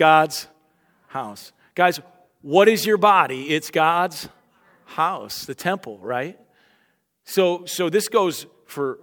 God's house. Guys, what is your body? It's God's house, the temple, right? So, so this goes for